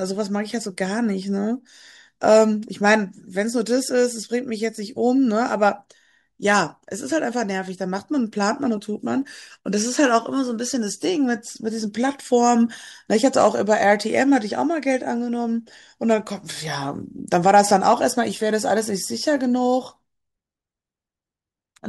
Also, was mag ich halt so gar nicht, ne? Ähm, ich meine, wenn es nur das ist, es bringt mich jetzt nicht um, ne? Aber ja, es ist halt einfach nervig. Dann macht man, plant man und tut man. Und das ist halt auch immer so ein bisschen das Ding mit, mit diesen Plattformen. Na, ich hatte auch über RTM, hatte ich auch mal Geld angenommen. Und dann kommt, ja, dann war das dann auch erstmal, ich wäre das alles nicht sicher genug.